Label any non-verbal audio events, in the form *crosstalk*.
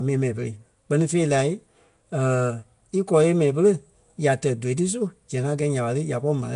mii yée mɛi pere kpɛ́ni fêi lai *hesitation* íkɔɔ yée mɛi pere ya tɛ̀ dóui ti su sɛŋ ya gɛi nya ɓa lé, ya pɔri ɓáleŋ